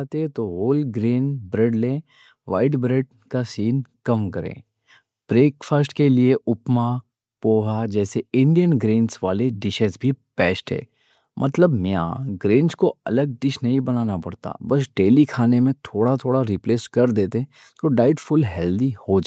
کھاتے تو ہول گرین بریڈ لیں، وائٹ بریڈ کا سین کم کریں۔ بریک فاسٹ کے لیے اپما، پوہا جیسے انڈین گرینز والے ڈشز بھی بیسٹ ہیں۔ مطلب میاں، گرینز کو الگ ڈش نہیں بنانا پڑتا، بس ڈیلی کھانے میں تھوڑا تھوڑا ریپلیس کر دیتے تو ڈائیٹ فل ہیلدی ہو